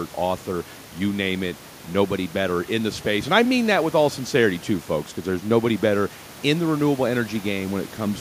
author, you name it, nobody better in the space. And I mean that with all sincerity, too, folks, because there's nobody better in the renewable energy game when it comes